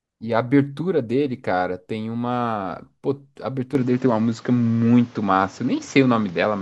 E a abertura dele, cara, tem uma. Pô, a abertura dele tem uma música muito massa. Eu nem sei o nome dela,